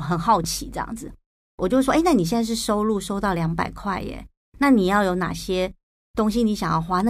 很好奇。”这样子，我就说：“哎，那你现在是收入收到两百块耶？那你要有哪些东西你想要花？那